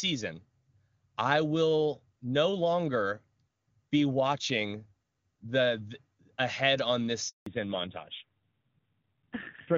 season, I will no longer be watching the, the ahead on this season montage. from